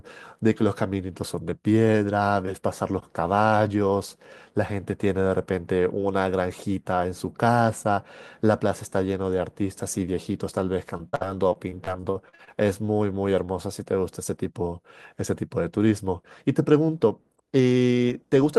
de que los caminitos son de piedra, ves pasar los caballos la gente tiene de repente una granjita en su casa, la plaza está lleno de artistas y viejitos tal vez cantando o pintando. Es muy, muy hermosa si te gusta ese tipo, ese tipo de turismo. Y te pregunto, eh, ¿te gusta